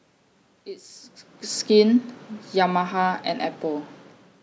It's Skin Yamaha and Apple